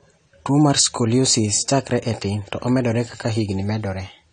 Tuo mar Scoliosis chakre e tin to omedore kaka higni medore.